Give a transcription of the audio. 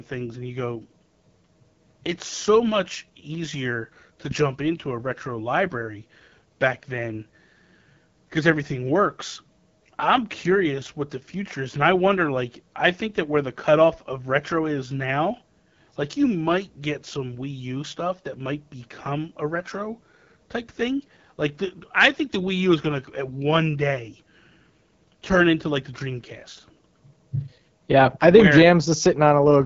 things and you go, it's so much easier to jump into a retro library back then because everything works. I'm curious what the future is, and I wonder. Like, I think that where the cutoff of retro is now, like you might get some Wii U stuff that might become a retro type thing. Like, the, I think the Wii U is going to at one day turn into like the Dreamcast. Yeah, I think where, Jams is sitting on a little